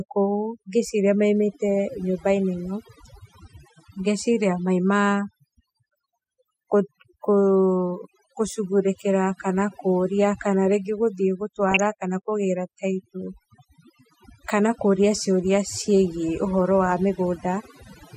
kou ngĩciria maumĩte nyũmba-inĩ ĩno, ngeciria mauma gũshughulikĩra kana kũria, kana rĩngĩ gũthiĩ gũtwara kana kũgĩra title, kana kũria ciũria ciĩgie ũhoro wa mĩgũnda